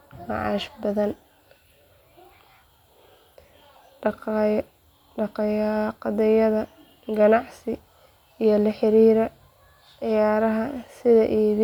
macaash badan dhaqdhaqaaqyada ganacsi ee la xiriira ciyaaraha sida